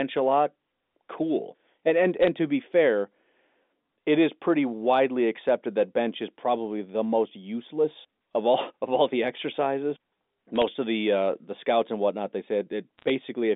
a lot, cool. And and and to be fair, it is pretty widely accepted that bench is probably the most useless of all of all the exercises. Most of the uh, the scouts and whatnot they said it basically